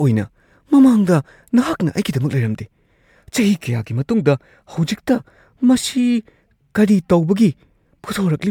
ꯑꯣꯏꯅ, ꯃꯃꯥꯡꯗ ꯅꯍꯥꯛꯅ ꯑꯩꯒꯤꯗꯃꯛ ꯂꯩꯔꯝꯗꯦ ꯫ ꯆꯍꯤ ꯀꯌꯥꯒꯤ ꯃꯇꯨꯡꯗ ꯍꯧꯖꯤꯛꯇ ꯃꯁꯤ ꯀꯔꯤ ꯇꯧꯕꯒꯤ ꯄꯨꯊꯣꯔꯛꯂꯤꯕꯅꯣ